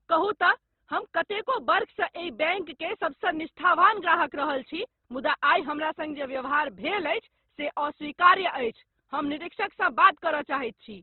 कहू तँ, हम कतेको बर्खसँ एहि बैङ्क केर सबसँ निष्ठावान ग्राहक रहल छी मुदा आइ हमरा सङ्ग जे व्यवहार भेल अछि से अस्वीकार्य अछि। हम निरीक्षकसँ बात करय चाहैत छी।